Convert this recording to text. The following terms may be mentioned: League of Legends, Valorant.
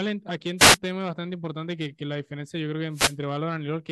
en- aquí entra un tema bastante importante que, que la diferencia yo creo que en- entre Valorant y LoL, que